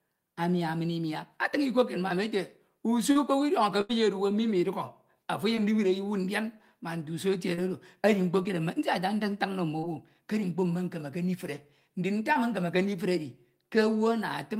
amia min Imia, atoñ Iko kied ma ami ete, uso ko owu Idiọñake me Iyedu uwem me Imidukhọ, afo enyem ndiwudi owu ndina mante uso etiedo, edi mkpo fied emi nsidada nda ntin nno mmowu ke edi mkpo mentemeke ndifre. Ntak mekemeke ndifre edi ke owu ana afim